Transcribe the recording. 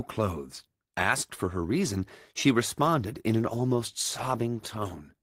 clothes. Asked for her reason, she responded in an almost sobbing tone